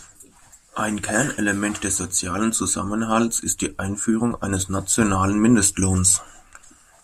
Ein Kernelement des sozialen Zusammenhalts ist die Einführung eines nationalen Mindestlohns.